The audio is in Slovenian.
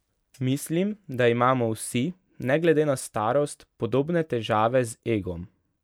Mislim, da imamo vsi, ne glede na starost, podobne težave z egom.